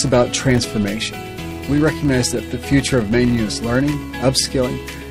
about transformation. We recognize that the future of continuous learning, upskilling,